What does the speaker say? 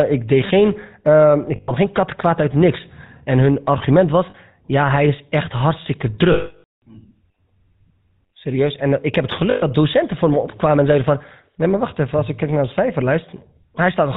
Ik, deed geen, ehm, ik haalde geen kattenkwaad uit niks. En hun argument was: ja, hij is echt hartstikke druk. Serieus. En eh, ik heb het geluk dat docenten voor me opkwamen en zeiden van... Nee, maar wacht even. Als ik kijk naar de cijferlijst... Hij staat er